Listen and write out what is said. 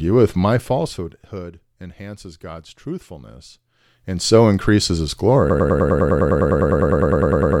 if my falsehood enhances God's truthfulness and so increases his glory,